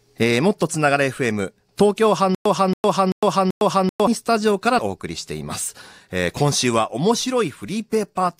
えー、もっとつながれ FM 東京半2スタジオからお送りしています、えー、今週は面白いフリーペーパー